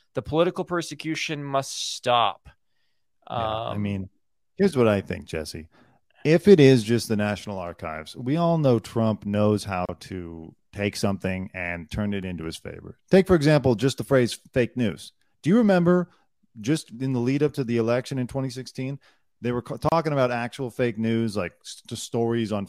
The political persecution must stop. Yeah, I um, mean, here's what I think, Jesse if it is just the National Archives, we all know Trump knows how to take something and turn it into his favor. Take, for example, just the phrase fake news. Do you remember just in the lead up to the election in 2016? They were talking about actual fake news, like st stories on